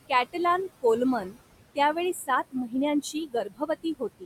Catalan Colman त्यावेळी सात महिन्यांची गर्भवती होती.